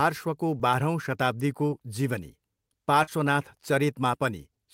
पार्श्वको बाह्रौँ शताब्दीको जीवनी पार्श्वनाथचरितमा पनि